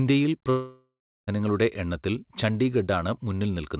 ഇന്ത്യയിൽ വാഹനങ്ങളുടെ എണ്ണത്തിൽ ചണ്ഡീഗഢാണ് മുന്നിൽ നില്കുന്നത്.